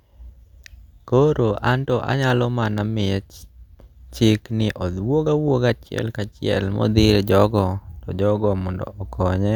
, koro anto anyalo mana miye chik ni owuoga wuoga achiel kachiel mothie ir jogo to jogo mondo okonye